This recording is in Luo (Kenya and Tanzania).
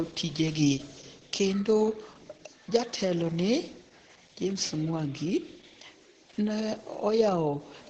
tijegi. Kendo jateloni, James Mwangi, ne oyawo